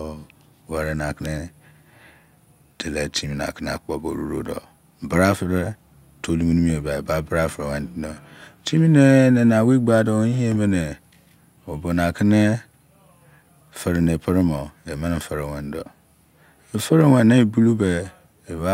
doloue timi nake werina ke akpo so ororodo bra fere wenido timine narowei gba inye bene obo nakene fre eprebo efere weni do efere weniyi bulou be ba